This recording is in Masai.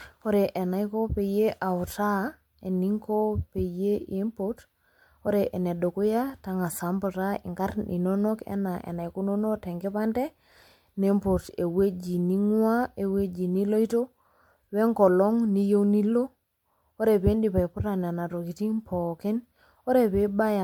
Ore enaiko peyie autaa eninko peyie imput ore ene dukuya tang'asa mputa nkarn inonok enaa enaikununo te nkipande, nimput ewueji ning'ua, we wueji niloito, we nkolong' niyeu nilo, ore piindip aiputa nena tokitin pookin, ore piibaya